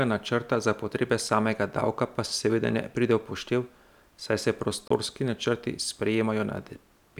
načrta za potrebe samega davka pa seveda ne pride v poštev, saj se prostorski načrti sprejemajo na